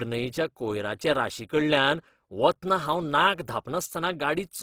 कोयराचे राशीकडल्यान वतना हांव नाक धांपनासतना गाडी